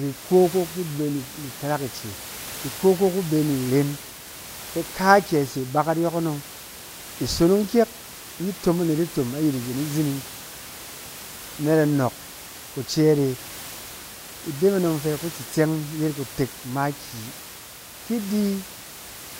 iko ko ku be ni itarak ice, iko ko ku beni iren fɛ ka kyɛ se bakat yɔkɔng isonong kyɛk ni tom anet itom ayit izen izining nada nɔɔk ku cɛɛt e. ide me dɔng ifɛ kutsitɛng yet kutek makiyi. Ki di